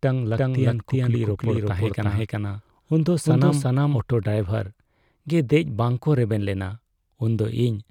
ᱞᱟᱹᱠᱛᱤᱭᱟᱱ ᱠᱩᱠᱞᱤ ᱨᱚᱯᱚᱲ ᱛᱟᱦᱮᱸ ᱠᱟᱱᱟ ᱩᱱ ᱫᱚ ᱥᱟᱱᱟᱢ ᱚᱴᱚ ᱰᱨᱟᱭᱵᱷᱟᱨ ᱜᱮ ᱫᱮᱡ ᱵᱟᱠᱚ ᱨᱮᱵᱮᱱ ᱞᱮᱱᱟ ᱩᱱ ᱫᱚ ᱤᱧ